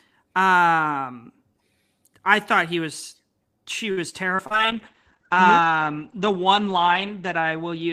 Um, I thought he was, she was terrifying. Mm-hmm. Um, the one line that I will